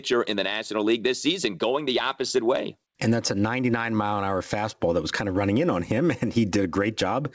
pitcher in the National League this season going the opposite way. And that's a 99 mile an hour fastball that was kind of running in on him. And he did a great job